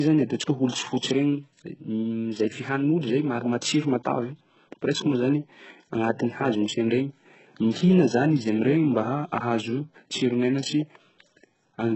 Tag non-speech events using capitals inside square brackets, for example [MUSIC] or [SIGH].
'zany de ataontsika holatsy fotsy 'regny [HESITATION] 'zay fihanin'olo 'zay, maro matsiro, matavy. Presque moa 'zany agnatin'ny hazo misy an'iregny. Mihina 'zany izy amin'iregny mba ha- ahazo tsiron'aina sy